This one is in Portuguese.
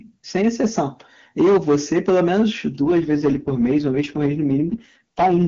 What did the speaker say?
sem exceção. Eu, você, pelo menos duas vezes ali por mês, uma vez por mês no mínimo, tá indo